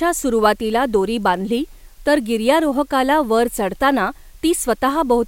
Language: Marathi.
सुरुवातीला दोरी बांधली, तर गिर्यारोहकाला वर चढताना ती स्वतःभोवती